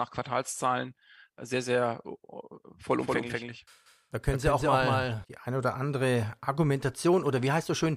nach Quartalszahlen sehr, sehr äh, vollumfänglich. Da können Sie auch mal die eine oder andere Argumentation oder wie heißt so schön,